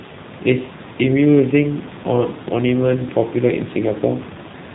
IS Emulsying Ointment Popular in Singapore